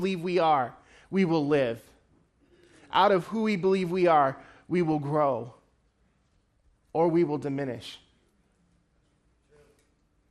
believe we are, we will live. Out of who we believe we are, we will grow or we will diminish.